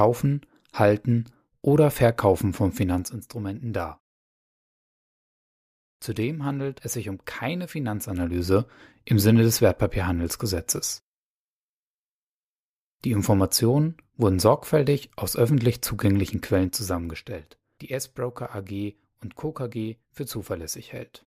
Kaufen, Halten oder Verkaufen von Finanzinstrumenten dar. Zudem handelt es sich um keine Finanzanalyse im Sinne des Wertpapierhandelsgesetzes. Die Informationen wurden sorgfältig aus öffentlich zugänglichen Quellen zusammengestellt, die S-Broker AG und Co. KG für zuverlässig hält.